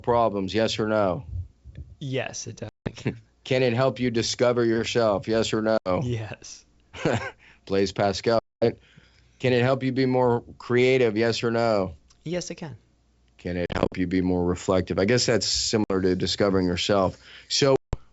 problems? Yes or no? Yes, it definitely can. can it help you discover yourself? Yes or no? Yes. Blaise Pascal, right? Can it help you be more creative? Yes or no? Yes, it can. Can it help you be more reflective? I guess that's similar to discovering yourself. So,